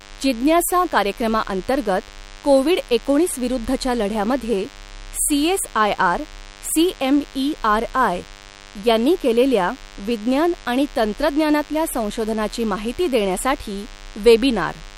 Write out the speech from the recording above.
जिज्ञासा कार्यक्रमाअंतर्गत कोविड एकोणीस विरुद्धच्या लढ्यामध्ये सीएसआयआर सीएमईआरआय यांनी केलेल्या विज्ञान आणि तंत्रज्ञानातल्या संशोधनाची माहिती देण्यासाठी वेबिनार